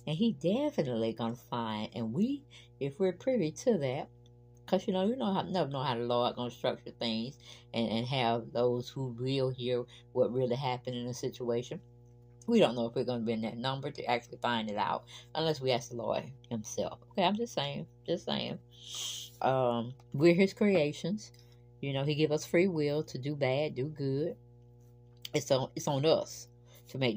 and he definitely gonna find. And we, if we're privy to that, cause you know you know never know how the Lord gonna structure things and and have those who will hear what really happened in a situation. We don't know if we're going to be in that number to actually find it out unless we ask the Lord Himself. Okay, I'm just saying, just saying. Um, we're His creations. You know, He gave us free will to do bad, do good. It's on, it's on us to make